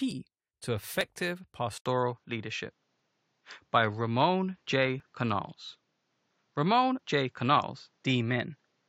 Key to Effective Pastoral Leadership by Ramon J. Canals. Ramon J. Canals, D. Min,